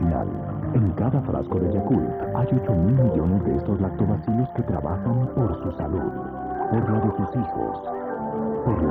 En cada frasco de Yakult hay 8 mil millones de estos lactobacilos que trabajan por su salud, por la de sus hijos, por la